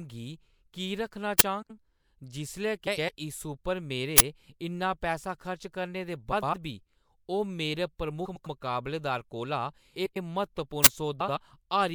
गी की रक्खना चाह्‌ङ, जिसलै के इस उप्पर मेरे इन्ना पैसा खर्च करने दे बाद बी ओह् मेरे प्रमुख मकाबलेदार कोला एह् म्हत्तवपूर्ण सौदा हारी